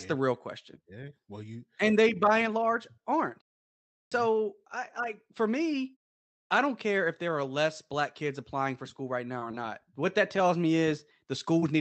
yeah. the real question. Yeah. Well, you and they by and large aren't. So I like for me, I don't care if there are less black kids applying for school right now or not. What that tells me is the schools need